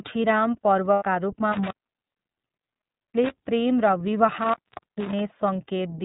उठिराम पर्वका रूपमा प्रेम र विवाह सङ्केत